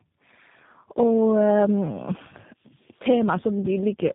Og tema som de liker